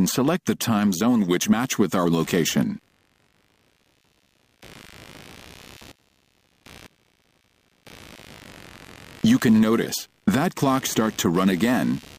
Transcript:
and select the time zone which match with our location. you can notice that clock start to run again,